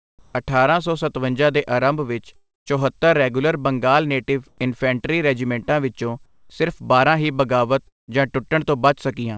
ਅਠਾਰਾਂ ਸੌ ਸਤਵੰਜਾ ਦੇ ਅਰੰਭ ਵਿੱਚ ਚੋਹਤੱਰ ਰੈਗੂਲਰ ਬੰਗਾਲ ਨੇਟਿਵ ਇਨਫੈਂਟਰੀ ਰੈਜੀਮੈਂਟਾਂ ਵਿੱਚੋਂ ਸਿਰਫ ਬਾਰਾਂ ਹੀ ਬਗਾਵਤ ਟੁੱਟਣ ਤੋਂ ਬਚ ਸਕੀਆਂ।